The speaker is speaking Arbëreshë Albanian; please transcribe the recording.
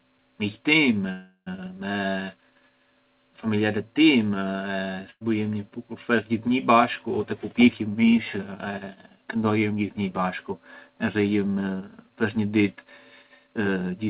miqt timë, me familjarët timë e se bujëm një bukur festë gjithë njëi bashku te ku piqjëm mishë e këndojëm gjithë njëi bashku e rrijë për një ditë